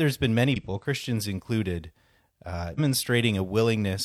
there's been many people, Christians included, uh, demonstrating a willingness